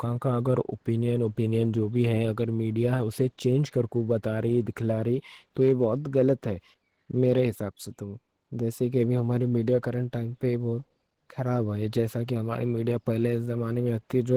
کا اگر اوپینین، اوپینین جو بھی ہے، اگر میڈیا اسے چینج کرکو بتا رہی، دکھلا رہی تو یہ بہت غلط ہے، میرے حساب سے تو۔ جیسے کہ ہماری میڈیا کرنٹ ٹائم پہ خراب ہے۔ جیسا کہ ہماری میڈیا پہلے زمانے میں ہتی، جو